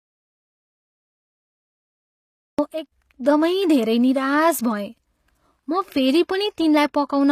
म एकदमै धेरै निराश भएँ। म फेरि पनि तिनलाई पकाउन